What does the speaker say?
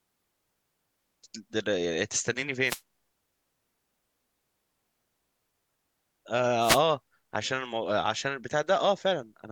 تقدر- تستنيني فين اه, آه عشان المو... آه، عشان البتاع ده اه فعلا